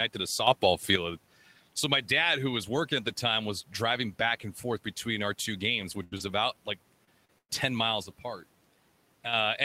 connected a softball field. So my dad, who was working at the time, was driving back and forth between our two games, which was about like ten miles apart. Uh,